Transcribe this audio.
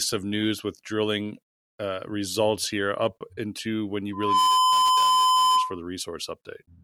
of news with drilling uh, results here up into when you really need to crunch down those numbers for the resource update.